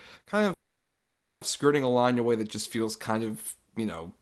kind of skirting a line in a way that just feels kind of, you know,